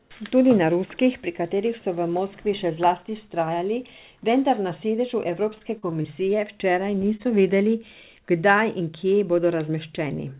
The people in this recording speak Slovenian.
Tudi na ruskih, pri katerih so v Moskvi še zlasti vztrajali, vendar na sedežu evropske komisije včeraj niso vedeli, kdaj in kje bodo razmeščeni.